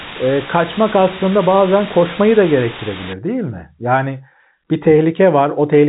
e, kaçmak aslında bazen koşmayı da gerektirebilir değil mi? Yani bir tehlike var o